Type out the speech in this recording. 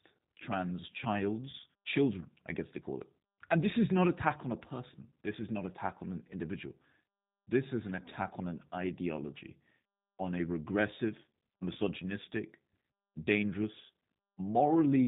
trans childs. Children, I guess they call it. And this is not attack on a person. This is not attack on an individual. This is an attack on an ideology, on a regressive, misogynistic, dangerous, morally